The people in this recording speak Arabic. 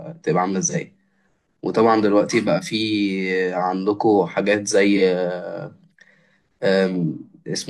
تبقى عامله ازاي وطبعا دلوقتي بقى في عندكم حاجات زي آه، آم، اسمه